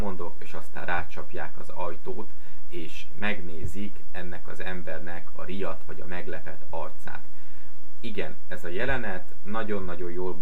felmondok, és aztán rácsapják az ajtót, és megnézik ennek az embernek a riadt vagy a meglepet arcát igen, ez a jelenet nagyon-nagyon jól